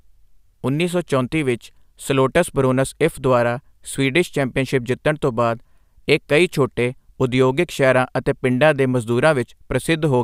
ਉੱਨੀ ਸੌ ਚੌਂਤੀ ਵਿੱਚ 'ਸਲੋਟਸਬਰੋਨਸ ਇਫ' ਦੁਆਰਾ ਸਵੀਡਿਸ਼ ਚੈਂਪੀਅਨਸ਼ਿਪ ਜਿੱਤਣ ਤੋਂ ਬਾਅਦ, ਇਹ ਕਈ ਛੋਟੇ ਉਦਯੋਗਿਕ ਸ਼ਹਿਰਾਂ ਅਤੇ ਪਿੰਡਾਂ ਦੇ ਮਜ਼ਦੂਰਾਂ ਵਿੱਚ ਪ੍ਰਸਿੱਧ ਹੋ